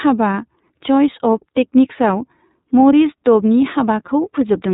हाबा 'choice of टेक्निक्स'आव मरिस ड'बनि हाबाखौ फोजोबदोंमोन।